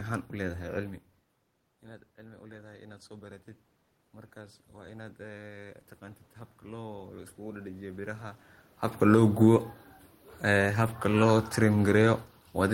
ahan uledahy , inad cilmi uledahy anad sobaratit markas waa ina taqanid habka liskugu dadijiyo biraha, habka logubo, en habka loo trim gareyo waa